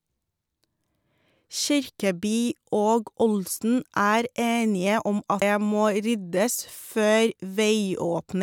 Kirkeby og Olsen er enige om at det må ryddes før veiåpning.